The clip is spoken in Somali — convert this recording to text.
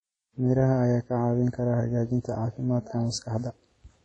Miraha ayaa kaa caawin kara hagaajinta caafimaadka maskaxda.